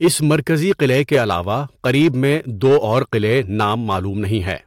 اس مرکزی قلعے کے علاوہ قریب میں دو اور قلعے نام معلوم نہیں ہیں.